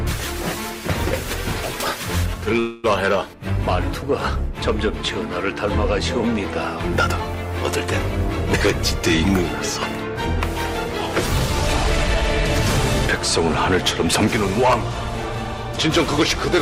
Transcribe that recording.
들라해라. 말투가 점점 전화를 닮아가시옵니다. 나도 어떨 땐 내가 지대 임금이었어. 백성을 하늘처럼 섬기는 왕. 진정 그것이 그대가